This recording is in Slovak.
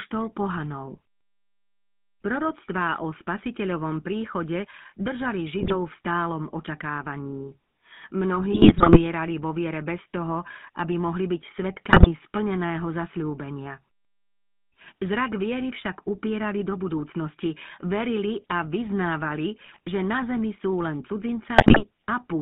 pohanov. Proroctvá o spasiteľovom príchode držali Židov v stálom očakávaní. Mnohí zomierali vo viere bez toho, aby mohli byť svetkami splneného zasľúbenia – Zrak viery však upierali do budúcnosti, verili a vyznávali, že na zemi sú len cudzincami a